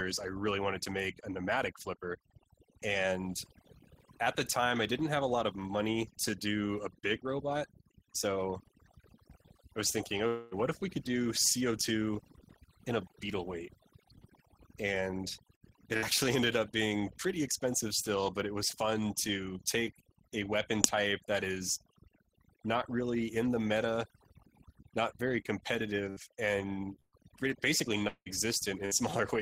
I really wanted to make a pneumatic flipper. And at the time, I didn't have a lot of money to do a big robot. So I was thinking, what if we could do CO2 in a beetle weight? And it actually ended up being pretty expensive still, but it was fun to take a weapon type that is not really in the meta, not very competitive, and basically non existent in smaller weight